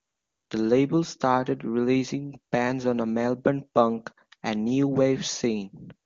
The label started releasing bands on the Melbourne punk and new wave scene.